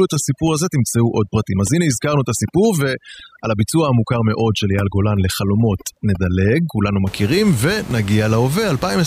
את הסיפור הזה, תמצאו עוד פרטים. אז הנה הזכרנו את הסיפור, ועל הביצוע המוכר מאוד של אייל גולן לחלומות נדלג, כולנו מכירים, ונגיע להווה,